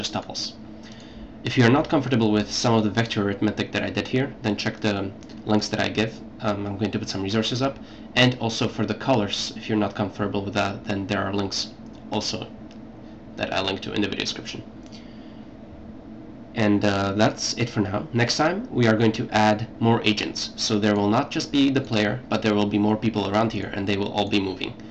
just tuples. If you are not comfortable with some of the vector arithmetic that I did here, then check the links that I give. Um, I'm going to put some resources up. And also for the colors, if you're not comfortable with that, then there are links also that I link to in the video description. And uh, that's it for now. Next time, we are going to add more agents. So there will not just be the player, but there will be more people around here, and they will all be moving.